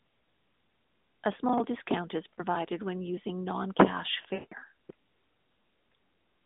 A small discount is provided when using non-cash fare.